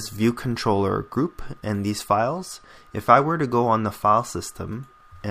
view controller group and these files, if I were to go on the file system